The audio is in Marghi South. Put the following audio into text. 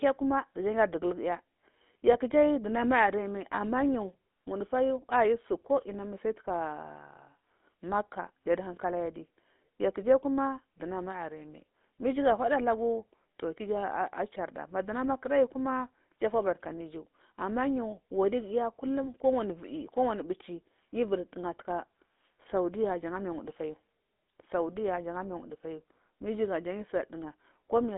ahiyakuma yuardugul giya yakujiya durama aralyimal amayu wudufayu aiyi sukumal sukoyinamal sai taka makkah jandu hankalayu adi yakiji kuma dinama aiyi mbu aiyi arayimai ma ijugu huwada lagu toh ki iju acharda madunama kuda aiyi kuma fubarka anu iju ama yu wodi giya kulhu kowari viyi kowari mbechi jathika saudiya jan armiludufayu saudey jan armiyawwudufayu ma ijuga sewdunga manyu